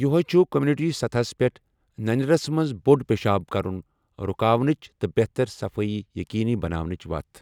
یوہے چُھ کمیونٹی سطحس پیٹھ ننیرَس منز بوٚڈ پیشاب کرُن رُکاونٕچ تہٕ بہتر صفٲیی یقینی بناونچ وتھ ۔